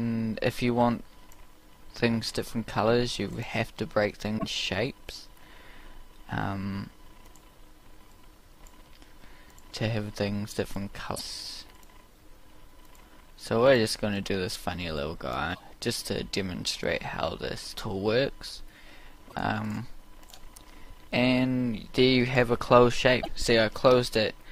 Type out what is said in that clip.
tend if you want things different colors you have to break things shapes um, to have things different colors so we're just going to do this funny little guy just to demonstrate how this tool works um, and there you have a closed shape see I closed it